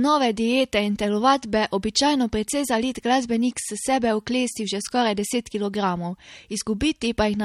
nove diete in telovadbe običajno precej zalit glasbenik s sebe oklestil že skoraj deset kilogramov, izgubiti pa jih